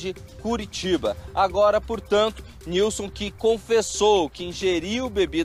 Curitiba. Agora, portanto, Nilson, que confessou que ingeriu bebidas